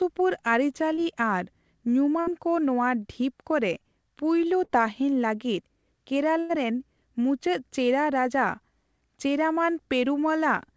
ᱥᱩᱯᱩᱨ ᱟᱹᱨᱤᱪᱟᱹᱞᱤ ᱟᱨ ᱧᱩᱢᱟᱱ ᱠᱚ ᱱᱚᱣᱟ ᱰᱷᱤᱯ ᱠᱚᱨᱮ ᱯᱩᱭᱞᱩ ᱛᱟᱦᱮᱱ ᱞᱟᱹᱜᱤᱫ ᱠᱮᱨᱟᱞᱟ ᱨᱮᱱ ᱢᱩᱪᱟᱹᱫ ᱪᱮᱨᱟ ᱨᱟᱡᱟ ᱪᱮᱨᱟᱢᱟᱱ ᱯᱮᱨᱩᱢᱚᱞ ᱟᱜ